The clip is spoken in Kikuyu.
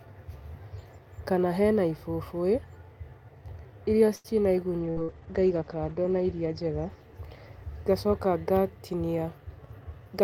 kana hena ibũbũĩ. Iria ciĩ na igunyũ ngaiga kando na iria njega,